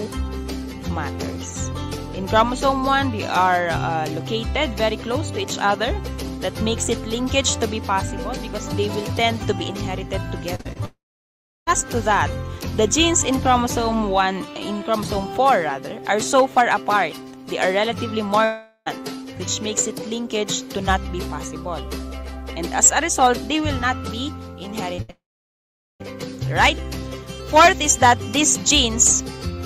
2, matters. In chromosome 1, they are uh, located very close to each other, that makes it linkage to be possible because they will tend to be inherited together. contrast to that, the genes in chromosome 1 in chromosome 4 rather are so far apart. They are relatively more which makes it linkage to not be possible. And as a result, they will not be inherited Right? Fourth is that these genes